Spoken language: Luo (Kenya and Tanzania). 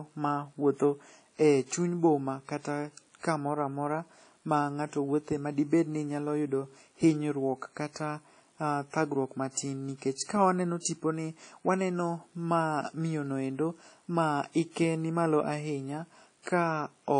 ma wuotho e chuny boma kata kamora mora ma ng'ato wuothe ma dibedni nyalo yudo hinyruok kata thagruok matin. Nikech ka waneno tipo ni waneno miyonoendo ma hike ni malo ahinya, ka